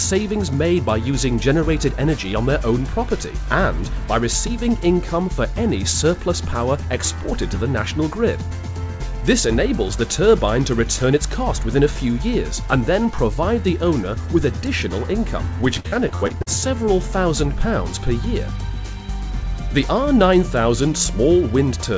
savings made by using generated energy on their own property and by receiving income for any surplus power exported to the national grid. This enables the turbine to return its cost within a few years and then provide the owner with additional income, which can equate to several thousand pounds per year. The R9000 small wind